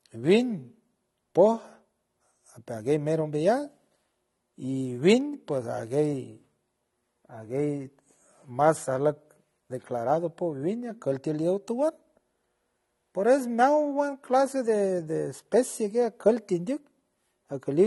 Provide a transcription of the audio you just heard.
pooh pague mero ombeayeats y vin pues aguey, aguey masalap declarado por viña cualquier lew tawan por eso nawalt clase de especie cotie ndk cotiu ndk